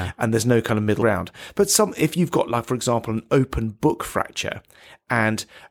and there's no kind of middle ground. But some, if you've got like for example an open book fracture, and